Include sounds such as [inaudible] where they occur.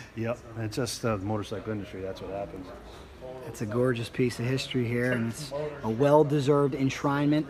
[laughs] yep, it's just uh, the motorcycle industry. That's what happens. It's a gorgeous piece of history here, and it's a well-deserved enshrinement